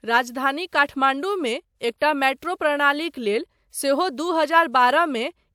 राजधानी काठमाण्डूमे एकटा मेट्रो प्रणालीक लेल सेहो दू हजार बारह मे